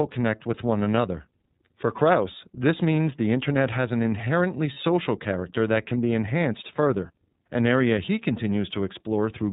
connect with one another. For Kraus, this means the internet has an inherently social character that can be enhanced further, an area he continues to explore through